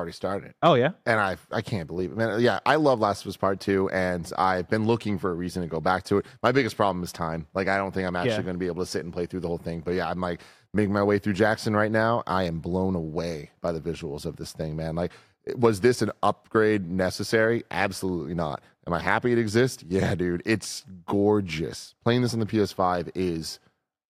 already started. Oh yeah, and I I can't believe it, man. Yeah, I love Last of Us Part Two, and I've been looking for a reason to go back to it. My biggest problem is time. Like, I don't think I'm actually yeah. going to be able to sit and play through the whole thing. But yeah, I'm like making my way through Jackson right now. I am blown away by the visuals of this thing, man. Like, was this an upgrade necessary? Absolutely not. Am I happy it exists? Yeah, dude, it's gorgeous. Playing this on the PS5 is